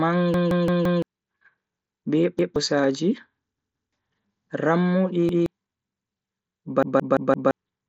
manga be bosaaji rammudi bardi